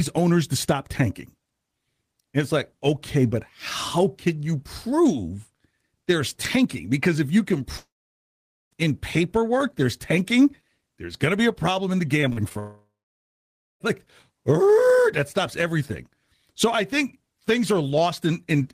owners to stop tanking. And it's like, okay, but how can you prove there's tanking? Because if you can in paperwork there's tanking, there's gonna be a problem in the gambling front. Like, that stops everything. So I think things are lost in, in